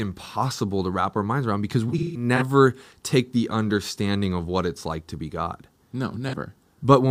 impossible to wrap our minds around because we can never take the understanding of what it's like to be God. No, never. But when